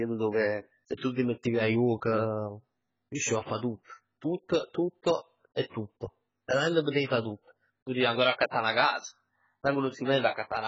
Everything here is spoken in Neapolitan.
dove se tu ti mettiv 'a juoc riuscivi 'a fa tutt tutt tutto e tutto, veramente potevi fa tutt. T' putiv ancora accattà 'na cas, là cu 'nu stipendio t'accattav 'na